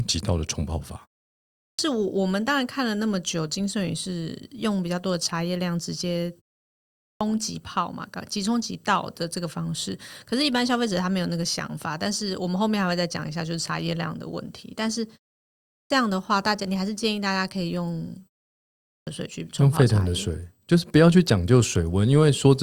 即倒”的冲泡法。是我我们当然看了那么久，金圣宇是用比较多的茶叶量，直接冲即泡嘛，急即冲即倒的这个方式。可是，一般消费者他没有那个想法。但是，我们后面还会再讲一下，就是茶叶量的问题。但是，如样的话，大家你还是建议大家可以用沸的水去冲泡水，就是不要去讲究水温，因为说